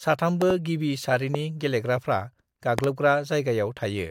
साथामबो गिबि सारिनि गेलेग्राफ्रा गाग्लोबग्रा जायगायाव थायो।